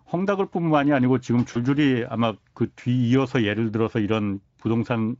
헝다글 뿐만이 아니고 지금 줄줄이 아마 그 뒤이어서 예를 들어서 이런 부동산